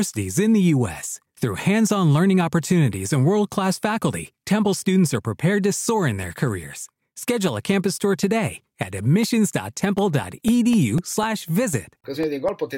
in the US. Through hands-on learning opportunities and world-class faculty, Temple students are prepared to soar in their careers. Schedule a campus tour today at admissions.temple.edu slash visit. In occasione dei gol potete